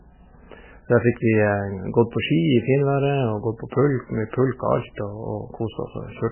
Så der fikk vi gått på ski i finværet og gått på pulk med pulk og alt og og kost oss og kjørt